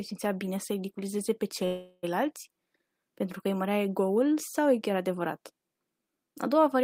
simțea bine să ridiculizeze pe ceilalți pentru că îi mărea ego-ul sau e chiar adevărat. A doua